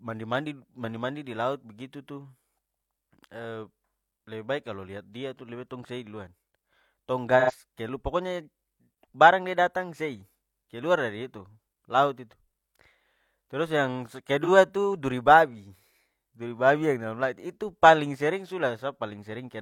mandi-mandi, mandi-mandi- di laut begitu tu lebih baik kalo liat dia tu lebih baik tong sei duluan. Tong gas pokoknya barang de datang, sei! Keluar dari itu laut itu-. Trus yang kedua itu, duri babi. Duri babi yang dalam laut, itu paling sering sudah sa paling sering- kena